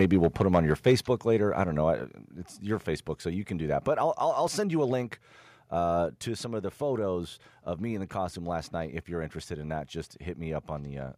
maybe we'll put them on your Facebook later. I don't know. It's your Facebook, so you can do that. But I'll, I'll, I'll send you a link. Uh, to some of the photos of me in the costume last night. If you're interested in that, just hit me up on the uh,